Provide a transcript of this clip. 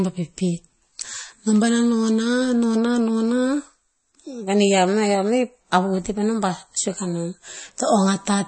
em pa pipit. Nom paena noh nah, noh nah, noh nah, paena hiav nah, hiav nah avu oeteh peh nom pah sue kanom, to ong atat